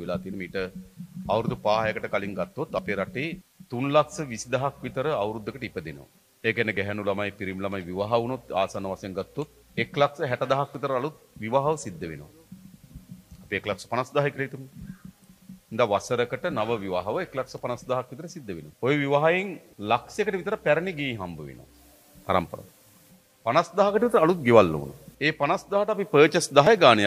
වෙලා තියෙන මීට අවුරුදු 5කට කලින් ගත්තොත් අපේ රටේ 3 ලක්ෂ 20000ක් විතර අවුරුද්දකට ඉපදිනවා. ඒ කියන්නේ ගැහැණු ළමයි පිරිමි ළමයි විවාහ වුණොත් ආසන වශයෙන් ගත්තොත් 1 ලක්ෂ 60000ක් විතර අලුත් විවාහව සිද්ධ වෙනවා. අපි 1 ලක්ෂ 50000 කියලා හිතමු. ඉඳ වසරකට නව විවාහව 1 ලක්ෂ 50000ක් විතර සිද්ධ වෙනවා. ওই විවාහයෙන් ලක්ෂයකට විතර පැරණි ගී හම්බ වෙනවා. පරම්පරාව පනස්දාකට අලුත් ගෙවල්ලුවන. ඒ පනස්දාට අපි පර්චස් දහය